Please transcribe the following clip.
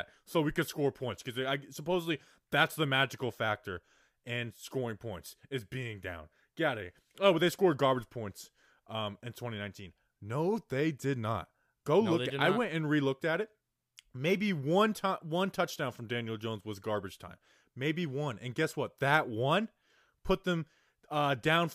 so we could score points because I supposedly that's the magical factor and scoring points is being down. Got it. Oh, but they scored garbage points um, in 2019. No, they did not. Go no, look. At, I went and looked at it. Maybe one time, one touchdown from Daniel Jones was garbage time. Maybe one. And guess what? That one put them uh, down